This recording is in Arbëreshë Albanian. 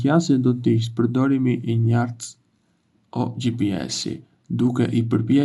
qasje do të ishte përdorimi i një harte o GPS-i, duke u përpjekur